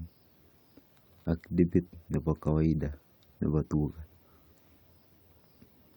ak dipit nepo kawaida nepo tuga.